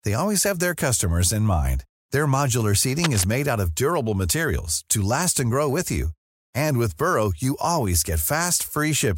seeding material grow with you and with Burrow you always get free shipping